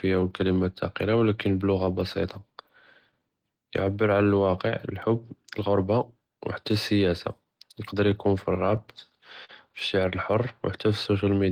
ו אלכּלמאט אלתכּילה, ו ولكין בִּללוג'ה בסיטה. יַעְבּר עלא אלוואקִע, אלחובּ, אלגורבה, ו חתה אלסיאסה. יקדר יכון פי אלרַאבּ, פי אלששעהר אלחוּר, ו חתה פי אלסושיאל מדיה.